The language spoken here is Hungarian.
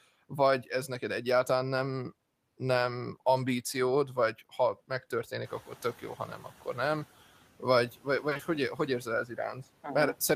vagy ez neked egyáltalán nem, nem ambíciód, vagy ha megtörténik, akkor tök jó, ha nem, akkor nem. Vagy, vagy, vagy hogy, hogy érzel ez iránt? Uh-huh. Mert